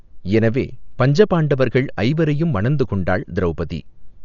எனவே பஞ்ச பாண்டவர்கள் ஐவரையும் மணந்து கொண்டாள் திரௌபதி.